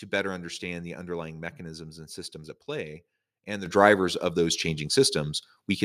to better understand the underlying mechanisms and systems at play and the drivers of those changing systems, we can